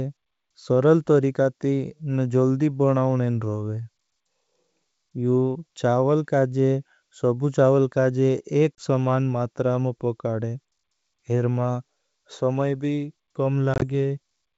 सरल तरिकाती न जल्दी बनाओनें रोगे। यू चावल काजे सबु चावल काजे एक समान मात्रा में पकाड़े। हेर मा समय भी कम लागे।